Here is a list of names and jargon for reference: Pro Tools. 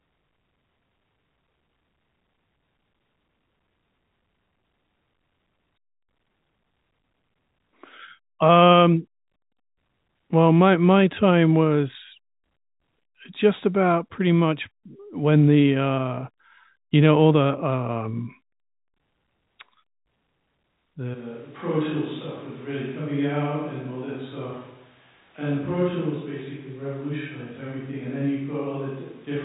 Yeah. Um. Well, my my time was just about pretty much when the uh, you know, all the um, the the Pro Tools stuff was really coming out and all this stuff. And the Pro Tools basically revolutionized everything. And then you've got all the d-